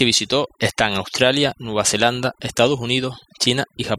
visitó, están Australia, Nueva Zelanda, Estados Unidos, China, y